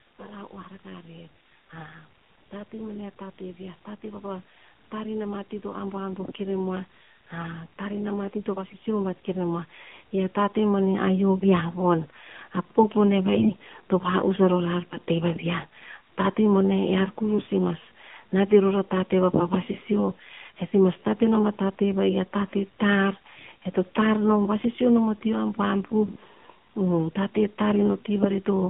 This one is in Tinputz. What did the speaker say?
varah oah rakah rer, tate boneh a tate viah, tate vapa tar ina ma ti to abuabuh keremoah. Tar i nama ti to vasisio bat keno moah, i a tate boneh, a hio viah von. A pop boneh va'ih to va'us arorar pa teva vi'ah. Tate boneh ear kurus simas, nat iror a tate vapa vasisio, e si mas nat inom a tate va'ih a tate tar, e to tar nom, e to vasisio nom o ti o abuabuh. tate tar ino ti vari to